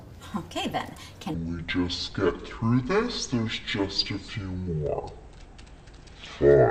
Okay, then. Can we just get through this? There's just a few more. Fine.